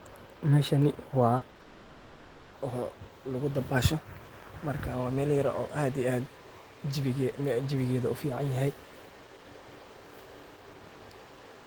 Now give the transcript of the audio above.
meshani wa lagudabasho marka wa meel yaar oo jawigia aad uuficanyahy